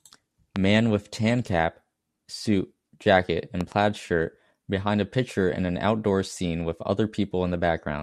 Man with tan cap suit jacket and plaid shirt behind a picture in an outdoor scene with other people in the background